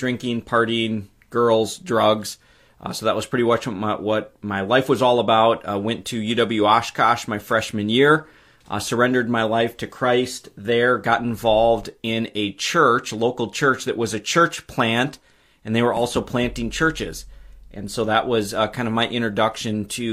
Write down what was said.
drinking, partying, girls, drugs. Uh, so that was pretty much what my, what my life was all about. Uh, went to UW Oshkosh my freshman year uh, surrendered my life to Christ there, got involved in a church, local church that was a church plant, and they were also planting churches. And so that was uh, kind of my introduction to